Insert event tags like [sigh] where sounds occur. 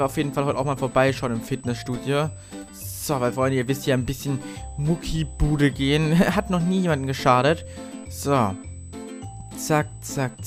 wir auf jeden Fall heute auch mal vorbeischauen im Fitnessstudio. So, weil Freunde, ihr wisst ja, ein bisschen Muckibude gehen. [laughs] hat noch nie jemanden geschadet. So. Zack, zack,